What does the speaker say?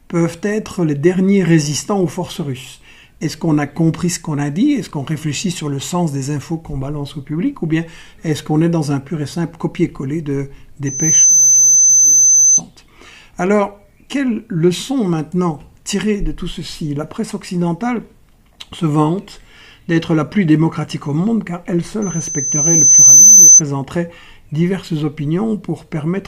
peuvent être les derniers résistants aux forces russes Est-ce qu'on a compris ce qu'on a dit Est-ce qu'on réfléchit sur le sens des infos qu'on balance au public Ou bien est-ce qu'on est dans un pur et simple copier-coller de dépêches d'agences bien pensantes Alors, quelle leçon maintenant tirer de tout ceci La presse occidentale se vante d'être la plus démocratique au monde car elle seule respecterait le pluralisme et présenterait diverses opinions pour permettre